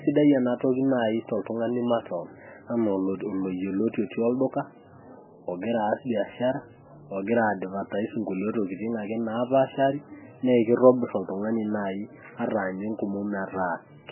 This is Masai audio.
kesidai enatoki nai toltung'ani makeon, enaa oloyioloti otii olduka, ogira aas biashara, ogira ai advertise inkulie tokiting' ake napaashari. Nee kitobir oltung'ani nai ataanye enkomom metaa